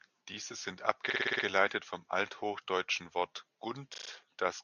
Diese sind abgeleitet vom althochdeutschen Wort "gunt", das